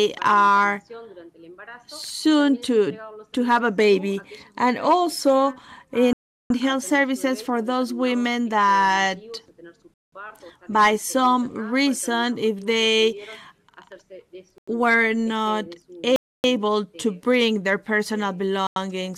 are soon to, to have a baby. And also in health services for those women that by some reason, if they were not able to bring their personal belongings